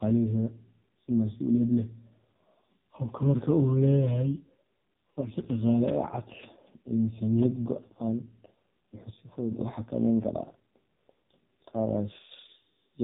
dhaqaalihiisa si mas’uuliyad leh. Qofka marka uu leeyahay qorshe dhaqaale oo cad iyo miisaaniyad go’an, wuxuu si fudud u xakameyn karaa kharashyada